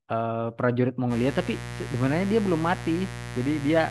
eh, prajurit Mongolia, tapi sebenarnya dia belum mati. Jadi dia